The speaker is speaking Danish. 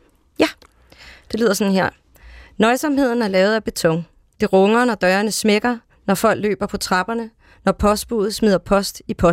Ja, det lyder sådan her. Nøjsomheden er lavet af beton. Det runger, når dørene smækker, når folk løber på trapperne, når postbudet smider post i